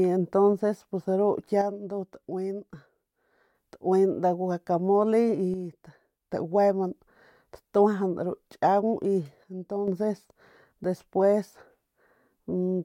entonces ru kian tuen nda guakamole y tagueman y tujan ru chiaung y entonces despues